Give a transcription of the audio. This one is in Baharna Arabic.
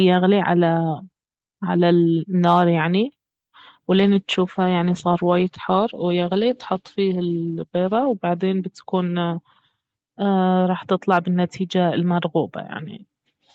يغلي على النار يعني ولين تشوفه يعني صار وايد حار ويغلي تحط فيه البيضة وبعدين بتكون راح تطلع بالنتيجة المرغوبة يعني